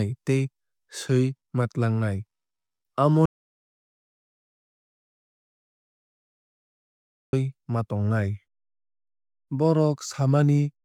tei swui ma twlangnai. Amoni ma tongnai. Bohrok samani